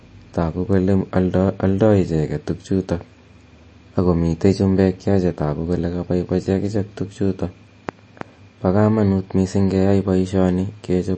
Tagu kole aldai icheget tugchutok ako moitei chumbek yo che tagu kole kapaipachi akichek tugchutok. Pa kamanut missing' keyai poishoni , kechop